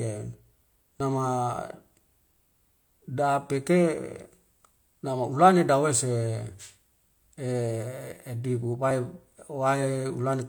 nama dapeke lama ulane dawese dibubai wai ulane